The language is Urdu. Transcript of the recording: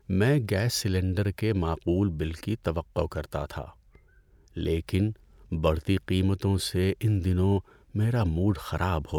میں گیس سلنڈر کے معقول بل کی توقع کرتا تھا، لیکن بڑھتی قیمتوں سے ان دنوں میرا موڈ خراب ہو